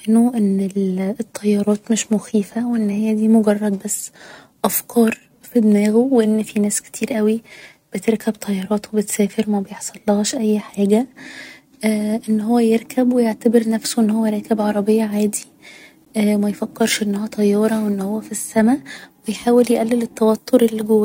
ان الطيارات مش مخيفة و إن هي دي مجرد بس افكار في دماغه و إن في ناس كتير اوي بتركب طيارات و بتسافر و مبيحصلهاش اي حاجة إن هو يركب و يعتبر نفسه انه هو راكب عربية عادي ميفكرش انها طيارة و ان هو في السما و يحاول يقلل التوتر اللي جواه